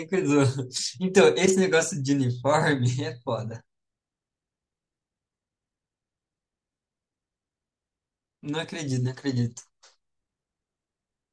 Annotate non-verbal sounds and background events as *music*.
cuidou. Então, esse negócio de uniforme *laughs* é foda. Não acredito, não acredito.